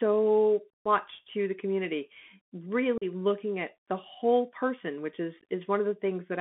so much to the community really looking at the whole person which is is one of the things that